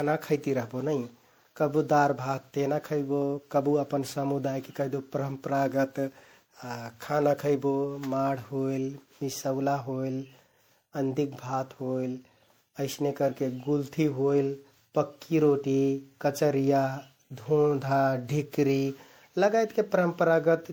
खाना खैति रहबो नै । कबु दार, भात, तेना खैबो कबु अपन समुदायिक कैहदेउ परम्परागत खाना खैबो । माड होइल, मिसौला होइल, अन्दिक भात होइल अइसने करके गुल्थि होइल, पक्कि रोटी, कचरिया, धोंधा, ढिक्रि लगायतके परम्परागत